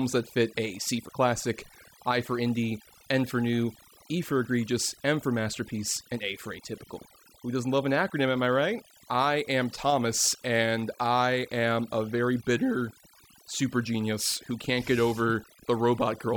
that fit a C for classic, I for indie, N for new, E for egregious, M for masterpiece, and A for atypical. Who doesn't love an acronym, am I right? I am Thomas, and I am a very bitter super genius who can't get over the robot girl